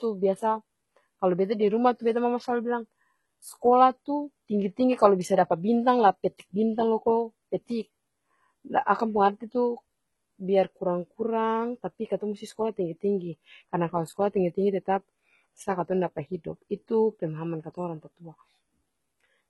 tuh biasa kalu beta dirumah tuh beta mama slalu bilang skola tuh tinggi-tinggi kalu bisa dapa bintang lah petik bintang loko petik, akang pung arti tuh biar kurang-kurang tapi katong musti skola tinggi-tinggi karna kalu skola tinggi-tinggi tetap sah katong dapa hidop pengalaman katong orang tatua.